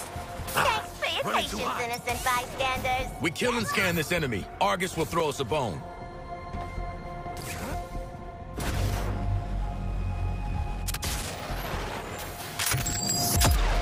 Thanks for your patience, innocent bystanders. We kill and scan this enemy. Argus will throw us a bone.